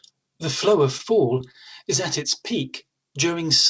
The flow of fall is at its peak during